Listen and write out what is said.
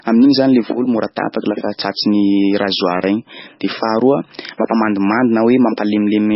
amin'igny zany le volo mora tapaky lafa tratry ny razoara igny de faharoa mampamandimandina hoe mampalemilememy